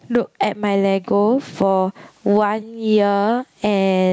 look at my Lego for one year and